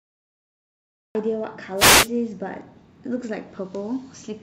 idea colour this is but looks like purple